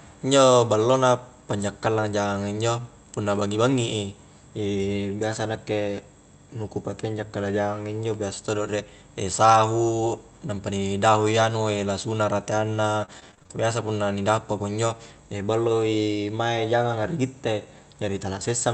injo balo na panjakkallang jangang a injo punna bangngi-bangngi i biasa nakke nu ku pakea anjakkala jangang injo biasa todo riek sahu' nampa ni dahu i anu lasuna rateanna ka biasa punna ni dahu pakunjo ballo i mae jangang a ri gitte jari tala sessa